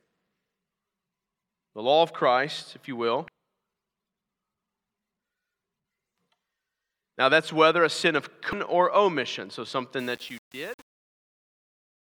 The law of Christ, if you will. Now, that's whether a sin of commission or omission, so something that you did that you shouldn't